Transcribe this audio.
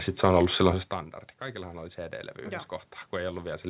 sitten se on ollut silloin se standardi. Kaikillahan oli CD-levy ja. yhdessä kohtaa, kun ei ollut vielä